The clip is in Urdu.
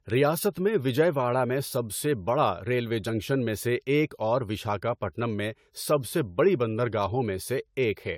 ریاست میں وجئے واڑہ میں سب سے بڑا ریلوے جنکشن میں سے ایک اور وشاکھاپٹنم میں سب سے بڑی بندرگاہوں میں سے ایک ہے۔